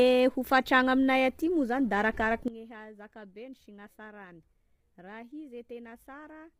hofantrano aminay aty moa zany da arakaraky gne hazakabeny sy hasarany, raha izy e tena sara